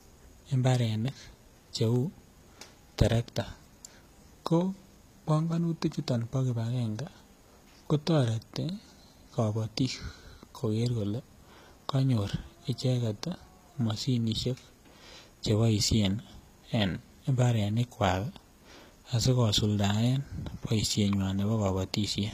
mbarenik cheu terekta ko bongonutik chuton bo kipagenge kotoreti kabotik koker kole kanyor icheget mashinishek cheboishen en imbarenikwak asikosuldae boishenywai nebo kabatishet